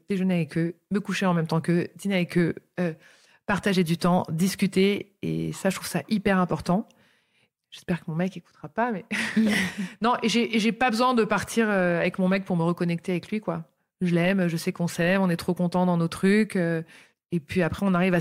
déjeuner avec eux, me coucher en même temps que, dîner avec eux partager du temps, discuter. Et ça, je trouve ça hyper important. J'espère que mon mec n'écoutera pas, mais non. Et j'ai pas besoin de partir euh, avec mon mec pour me reconnecter avec lui, quoi. Je l'aime, je sais qu'on s'aime, on est trop contents dans nos trucs. Euh, et puis après, on arrive à